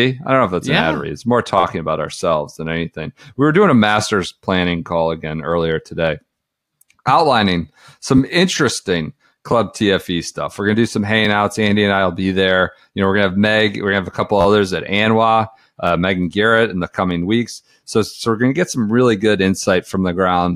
I don't know if that's yeah. an ad read. It's more talking about ourselves than anything. We were doing a master's planning call again earlier today outlining some interesting club TFE stuff. We're going to do some hangouts. Andy and I will be there. You know, we're going to have Meg. We're going to have a couple others at Anwa, uh, Megan Garrett in the coming weeks. So, so we're going to get some really good insight from the ground